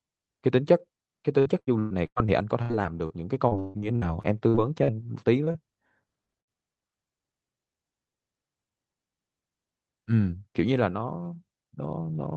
cái tính chất cái tính chất du lịch này của anh thì anh có thể làm được những cái công việc như thế nào em tư vấn cho anh một tí với ừ kiểu như là nó nó nó